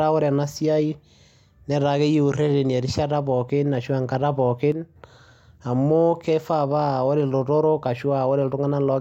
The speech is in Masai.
ore ena siai netaa keyeu ireteni erishata pookin ashu enkata pookin amu kifaa paa ore ilototorok ashu aa ore iltung'anak